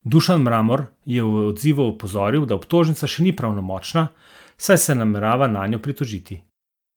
Dušan Mramor je v odzivu opozoril, da obtožnica še ni pravnomočna, saj se namerava nanjo pritožiti.